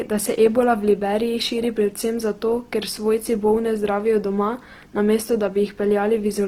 da se ebola v Liberiji širi predvsem zato, ker svojci bolne zdravijo doma, namesto da bi jih peljali v